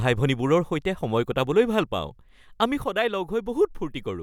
ভাই-ভনীবোৰৰ সৈতে সময় কটাবলৈ ভাল পাওঁ। আমি সদায় লগ হৈ বহুত ফূৰ্তি কৰোঁ।